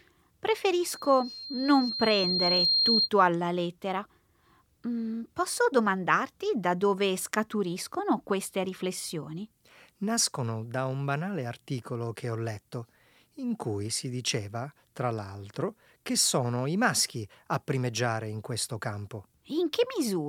preferisco non prendere tutto alla lettera. Mm, posso domandarti da dove scaturiscono queste riflessioni? nascono da un banale articolo che ho letto, in cui si diceva, tra l'altro, che sono i maschi a primeggiare in questo campo. In che misura?